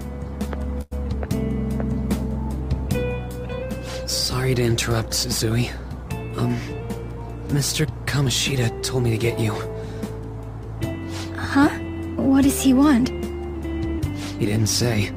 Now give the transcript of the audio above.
Sorry to interrupt, Suzui. Um, Mr. Kamoshida told me to get you. Huh? What does he want? He didn't say.